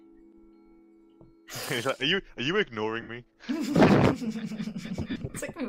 are you are you ignoring me? it took me